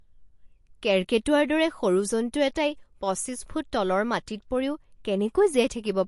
কেৰ্কেটুৱাৰ দৰে সৰু জন্তু এটাই পঁচিছ ফুট তলৰ মাটিত পৰিও কেনেকৈ জীয়াই থাকিব